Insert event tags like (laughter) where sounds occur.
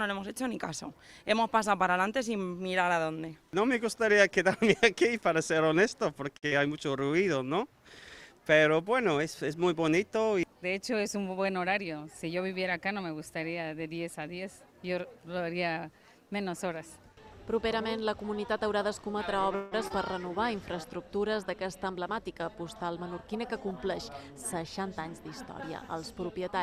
le hemos hecho ni caso. Hemos pasado para adelante sin mirar a dónde. No me gustaría quedarme (laughs) aquí para ser honesto porque hay mucho ruido, ¿no? Pero bueno, es, es muy bonito. Y... De hecho, es un buen horario. Si yo viviera acá no me gustaría de 10 a 10. Yo lo haría menos horas. Properament, la comunitat haurà d'escometre obres per renovar infraestructures d'aquesta emblemàtica postal menorquina que compleix 60 anys d'història. Els propietaris